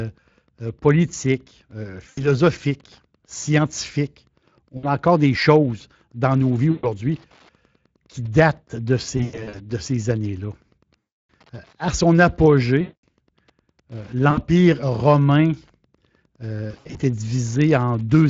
euh, politique, philosophique, scientifique. On a encore des choses dans nos vies aujourd'hui qui datent de ces, de ces années-là. à son apogée, l'Empire romain était divisé en deux